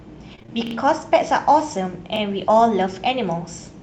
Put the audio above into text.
because pets are awesome and we all love animals